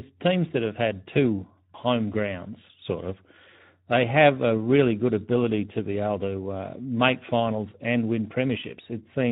is teams that have had two home grounds, sort of, they have a really good ability to be able to uh, make finals and win premierships. It